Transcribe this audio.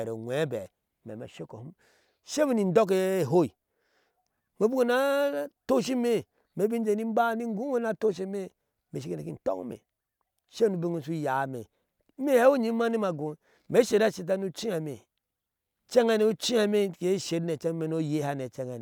hero weh be ameeh me asheko him in sheme in indok ehoii, onwooh n biki na tosheme biki je niba ni goo iwooh na tosheme imee shuiki dakin tongyime, sai nu ubingye ye su yame ni hewi yim nima goo imee sheta sheta nu ucheme inclen hane ucheeme lute kee sherme oyee hane inchenhane